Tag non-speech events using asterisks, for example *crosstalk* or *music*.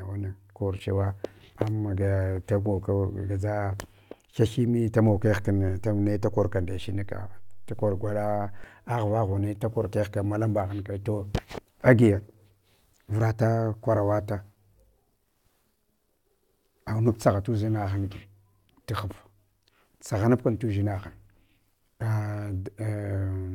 kenawana kor chewa amaga ta mogko gaʒa hyahyimini damog kegh kun ne da korkan ndechinka, tukor gwaɗa ghva ghvun da ker kegh kan mallam baghanka to agiya vurata kwara wata awanubtsogha tudʒina ghune tighva, tsaghbkun tudʒinaghun, *hesitation* a